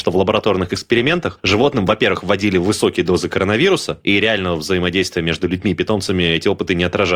что в лабораторных экспериментах животным, во-первых, вводили высокие дозы коронавируса, и реального взаимодействия между людьми и питомцами эти опыты не отражают.